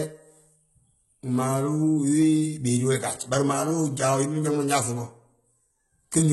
maalu wii béedi we gaaj, bari maalu ujaa wo, wi ma biñaŋ ma nyaaŧi bo ge